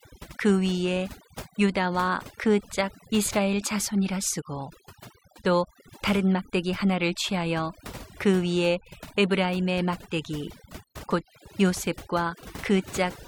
그 위에 유다와 그 짝 이스라엘 자손이라 쓰고 또 다른 막대기 하나를 취하여 그 위에 에브라임의 막대기 곧 요셉과 그짝